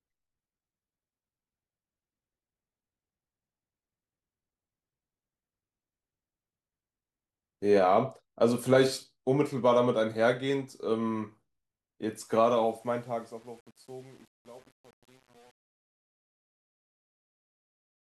Ja, also vielleicht unmittelbar damit einhergehend, ähm, jetzt gerade auf meinen Tagesablauf bezogen, ich glaube, ich verbringe morgens zu viel Zeit im Bett, wenn ich wach werde.